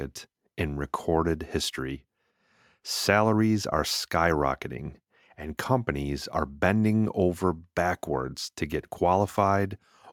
in recorded history. Salaries are skyrocketing, and companies are bending over backwards to get qualified